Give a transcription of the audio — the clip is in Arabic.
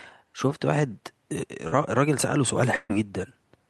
شفت واحد آه، را- راجل سأله سؤال حلو جدا